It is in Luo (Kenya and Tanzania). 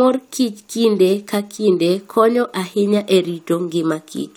mor kich kinde ka kinde konyo ahinya e rito ngimakich